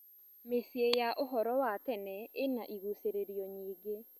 Mĩciĩ ya ũhoro wa tene ĩna igucĩrĩrio nyingĩ.